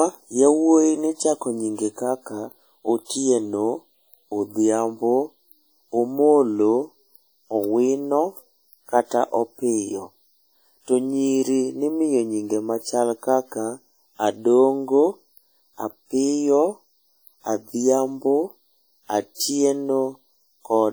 yawuoyi nichako nyinge kaka; Otieno, Odhiambo, Omollo, Owino kata Opiyo. To nyiri nimio nyinge machal kaka; Adongo, Apiyo, Adhiambo, Atieno kod